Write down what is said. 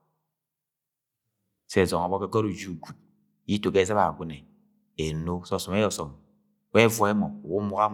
sẹ ẹzọngọ ọbọk ga ẹgot uji gwud yẹ ito ga ẹzɨba Agwagune eno sẹ osọm ẹjara ọsọm wẹ ẹvọi mọ uwu umuga